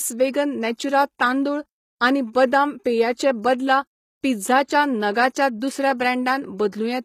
vegan Natura तांदूळ आनी बदाम पेया चे बदला पिझ्झाच्या नगा च्या दुसऱ्या ब्रँडान बदलूं